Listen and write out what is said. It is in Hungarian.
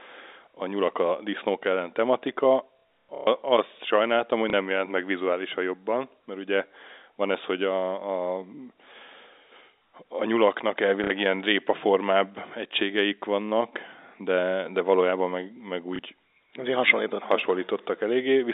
a nyulak a disznók ellen tematika. A, azt sajnáltam, hogy nem jelent meg vizuálisan jobban, mert ugye van ez, hogy a, a a nyulaknak elvileg ilyen répaformább egységeik vannak, de, de valójában meg, meg úgy Azért hasonlítottak. Hasonlítottak eléggé,